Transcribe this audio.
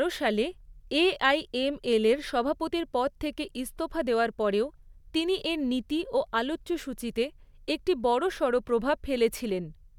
সালে এ.আই.এম.এলের সভাপতির পদ থেকে ইস্তফা দেওয়ার পরেও তিনি এর নীতি ও আলোচ্যসূচীতে একটি বড়সড় প্রভাব ফেলেছিলেন।